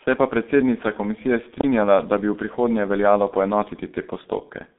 Se je pa predsednica komisije strinjala, da bi v prihodnje veljalo poenotiti te postopke.